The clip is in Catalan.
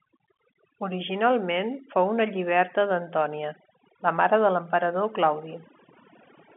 Originalment fou una lliberta d'Antònia, la mare de l'emperador Claudi.